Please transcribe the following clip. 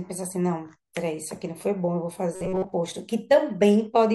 pensa assim, não, peraí, isso aqui não foi bom, eu vou fazer o oposto, que também pode